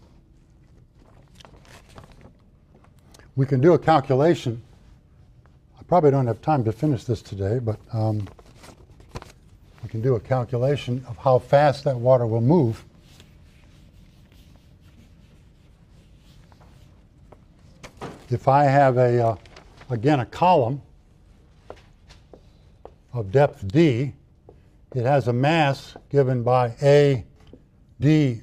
We can do a calculation. I probably don't have time to finish this today, but um, we can do a calculation of how fast that water will move. If I have a, uh, again, a column of depth d, it has a mass given by A d